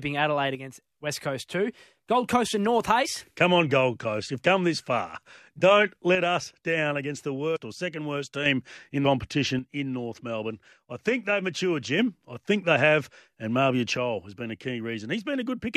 tipping Adelaide against West Coast too. Gold Coast and North Hase. Come on, Gold Coast. You've come this far. Don't let us down against the worst or second worst team in competition in North Melbourne. I think they've matured, Jim. I think they have. And Mabior Chol has been a key reason. He's been a good